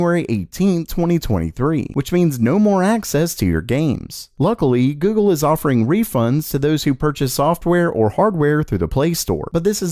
18, 2023, which means no more access to your games. Luckily, Google is offering refunds to those who purchase software or hardware through through the Play Store, but this is